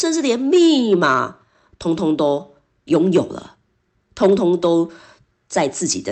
甚至连密码，通通都拥有了，通通都在自己的